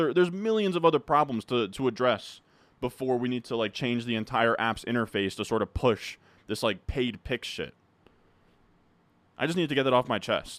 there's millions of other problems to, to address before we need to like change the entire app's interface to sort of push this like paid pick shit. I just need to get that off my chest.